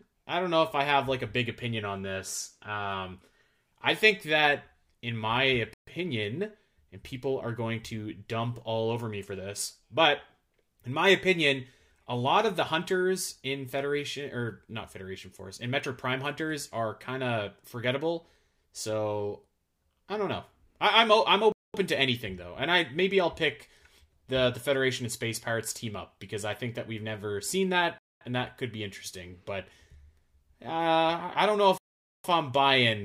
I don't know if I have like a big opinion on this. Um, I think that, in my opinion, and people are going to dump all over me for this, but in my opinion, a lot of the hunters in Federation or not Federation Force in Metro Prime hunters are kind of forgettable. So I don't know. I, am I'm, am open to anything though, and I maybe I'll pick the the Federation and Space Pirates team up because I think that we've never seen that, and that could be interesting. But uh, I don't know if I'm buying